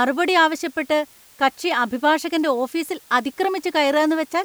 മറുപടി ആവശ്യപ്പെട്ട് കക്ഷി അഭിഭാഷകന്‍റെ ഓഫീസിൽ അതിക്രമിച്ചു കയറുകാന്നു വച്ചാല്‍?